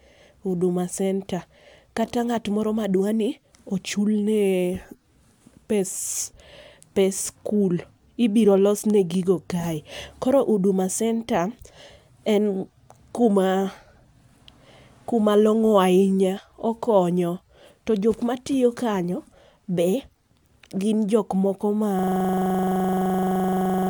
huduma center. Kata ng'at moro ma dwa ni ochul ne pes skul ibiro los ne gigo kae. Koro huduma center en kuma long'o ainya okonyo . To jok ma tiyo kanyo be gin jok moko ma